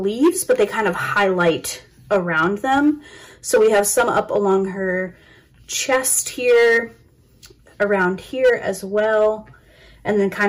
leaves, but they kind of highlight around them. So we have some up along her chest here, around here as well, and then kind